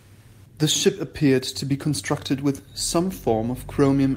The ship appeared to be constructed with some form of chromium